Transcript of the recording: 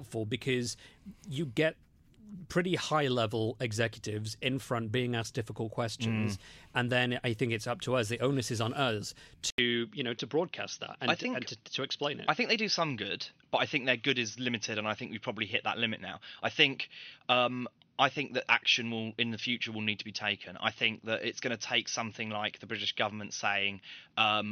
helpful because you get pretty high level executives in front being asked difficult questions mm. and then i think it's up to us the onus is on us to you know to broadcast that and, I think, and to, to explain it i think they do some good but i think their good is limited and i think we probably hit that limit now i think um, I think that action will in the future will need to be taken. I think that it's going to take something like the British government saying um,